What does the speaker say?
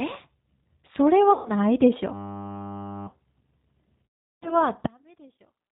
それはないでしょ。はダメでしょ。み